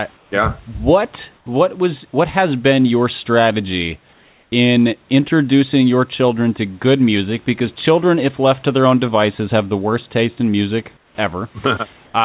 yeah, what what was what has been your strategy in introducing your children to good music? Because children, if left to their own devices, have the worst taste in music ever.